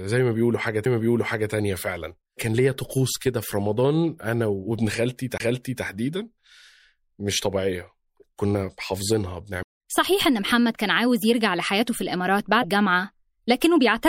زي ما بيقولوا حاجه تانية فعلا كان ليا طقوس كده في رمضان انا وابن خالتي تحديدا مش طبيعيه كنا حافظينها بنعملها صحيح ان محمد كان عاوز يرجع لحياته في الامارات بعد الجامعه لكنه بيعتبر